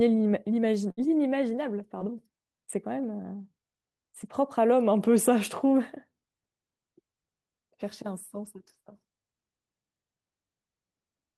l'im- l'imagine- l'inimaginable, pardon. C'est quand même. euh, C'est propre à l'homme, un peu ça, je trouve. Chercher un sens à tout ça.